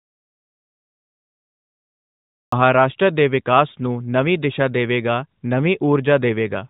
ਮਹਾਰਾਸ਼ਟਰ ਦੇ ਵਿਕਾਸ ਨੂੰ ਨਵੀਂ ਦਿਸ਼ਾ ਦੇਵੇਗਾ, ਨਵੀਂ ਊਰਜਾ ਦੇਵੇਗਾ।